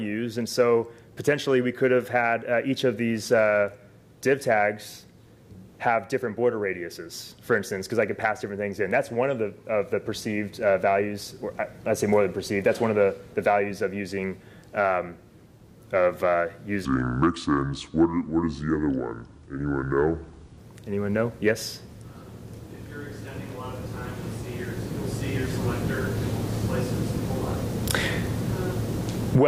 values. And so potentially we could have had uh, each of these uh, div tags have different border radiuses, for instance, because I could pass different things in. That's one of the, of the perceived uh, values, or I, uh, I say more than perceived, that's one of the, the values of using, um, of uh, using mixins. What, what is the other one? Anyone know? Anyone know? Yes?